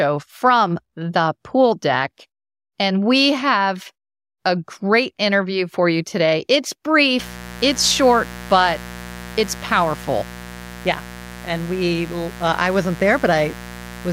from the pool deck. And we have a great interview for you today. It's brief, it's short, but it's powerful. Yeah. And we, uh, I wasn't there, but I was